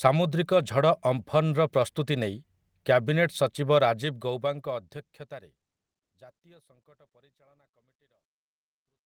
ସାମୁଦ୍ରିକ ଝଡ଼ ଅମ୍ଫନର ପ୍ରସ୍ତୁତି ନେଇ କ୍ୟାବିନେଟ ସଚିବ ରାଜୀବ ଗୌବାଙ୍କ ଅଧ୍ୟକ୍ଷତାରେ ଜାତୀୟ ସଙ୍କଟ ପରିଚାଳନା କମିଟିର ତୃତୀୟ